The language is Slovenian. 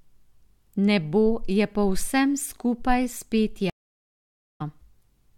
Nebo je po vsem skupaj spet